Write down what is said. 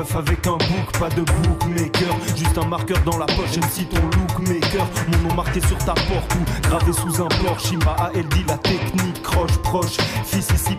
meuf avec un bouc. Pas de bookmaker, juste un marqueur dans la poche. Même si ton look maker, mon nom marqué sur ta porte ou gravé sous un porche. à elle dit la technique, croche proche. Fils ici,